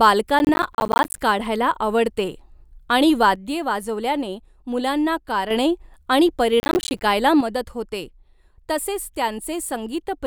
बालकांना आवाज काढायला आवडते आणि वाद्ये वाजवल्याने मुलांना कारणे आणि परिणाम शिकायला मदत होते तसेच त्यांचे संगीतप्रेम